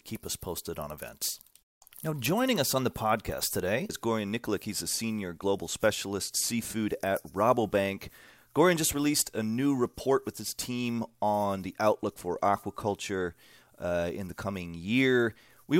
keep us posted on events. Now, joining us on the podcast today is Gorjan Nikolik. He's a senior global specialist, seafood at Rabobank. Gorjan just released a new report with his team on the outlook for aquaculture uh, in the coming year. We